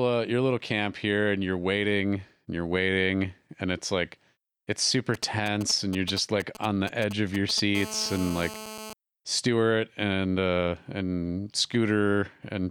uh, your little camp here, and you're waiting, and you're waiting, and it's like it's super tense, and you're just like on the edge of your seats, and like Stewart and uh, and Scooter and